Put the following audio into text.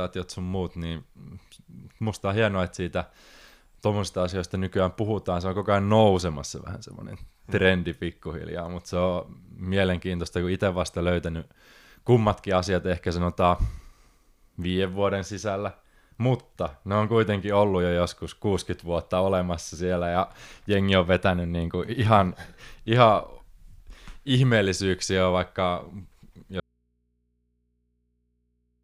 sun muut, niin musta on hienoa, että siitä tuommoisista asioista nykyään puhutaan, se on koko ajan nousemassa vähän semmoinen Mm. trendi pikkuhiljaa, mutta se on mielenkiintoista, kun itse vasta löytänyt kummatkin asiat ehkä sanotaan viiden vuoden sisällä, mutta ne on kuitenkin ollut jo joskus 60 vuotta olemassa siellä ja jengi on vetänyt niin kuin ihan, ihan ihmeellisyyksiä vaikka